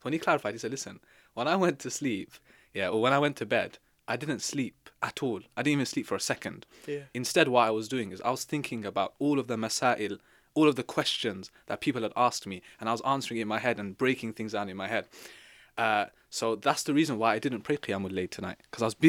when he clarified, he said, listen, when I went to sleep, yeah, or when I went to bed, I didn't sleep at all. I didn't even sleep for a second. Yeah. Instead, what I was doing is I was thinking about all of the masail, all of the questions that people had asked me, and I was answering in my head and breaking things down in my head. Uh, so that's the reason why I didn't pray Qiyamul Layl tonight because I was